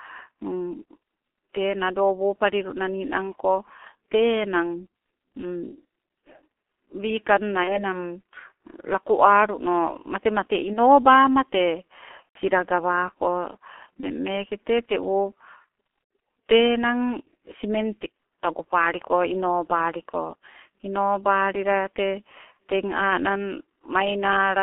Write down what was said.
tee nado woopalilunna ninnangko tee, enang wikanna enang, lakoo alluno mate mate inoballima tee sila gawakoo, mmeng meeke tee, tee enang simenti tagopaliko, inobalila tee, teng anang mainnala